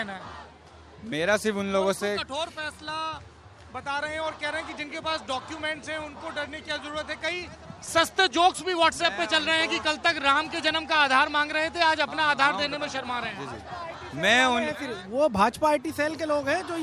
कहना है मेरा सिर्फ उन लोगों से कठोर फैसला बता रहे हैं और कह रहे हैं कि जिनके पास डॉक्यूमेंट्स हैं उनको डरने की जरूरत है कई सस्ते जोक्स भी व्हाट्सएप पे चल रहे हैं कि कल तक राम के जन्म का आधार मांग रहे थे आज अपना आधार हाँ, देने हाँ, में शर्मा रहे हैं मैं उन वो भाजपा आई सेल के लोग हैं जो